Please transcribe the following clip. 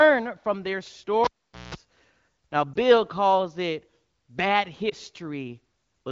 learn from their stories. Now, Bill calls it bad history, but